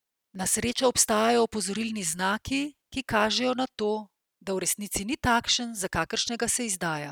Na srečo obstajajo opozorilni znaki, ki kažejo na to, da v resnici ni takšen, za kakršnega se izdaja!